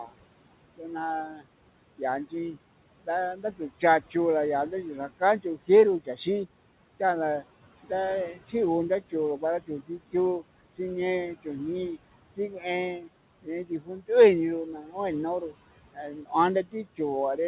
tuna yaa nchi nda ndatsu chachu la ya nda xraka nchujie ru chaxi tantha nda tjigu ndachuru baru chu sitiu sine chujni tsin'en e difunth'ue diruna guen noru n'ona thi chu a re